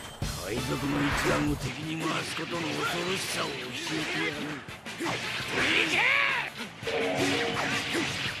海賊の一団を敵に回すことの恐ろしさを教えてやる行け